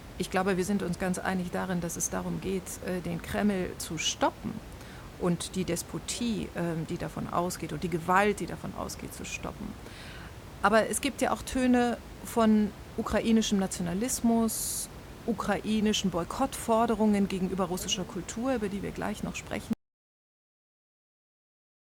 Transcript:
Ich glaube, wir sind uns ganz einig darin, dass es darum geht, äh, den Kreml zu stoppen und die Despotie, ähm, die davon ausgeht und die Gewalt, die davon ausgeht, zu stoppen. Aber es gibt ja auch Töne von ukrainischem Nationalismus, ukrainischen Boykottforderungen gegenüber russischer mhm. Kultur, über die wir gleich noch sprechen